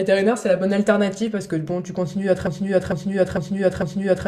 vétérinaire, c'est la bonne alternative parce que bon, tu continues à travailler trop